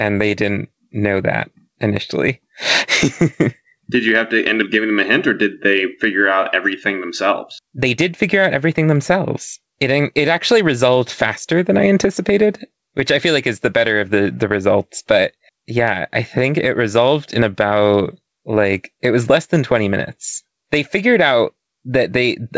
and they didn't know that initially. did you have to end up giving them a hint, or did they figure out everything themselves? They did figure out everything themselves. It it actually resolved faster than I anticipated which I feel like is the better of the the results. But yeah, I think it resolved in about like it was less than 20 minutes. They figured out that they